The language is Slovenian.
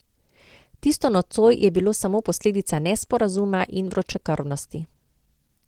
Tisto nocoj je bilo samo posledica nesporazuma in vročekrvnosti.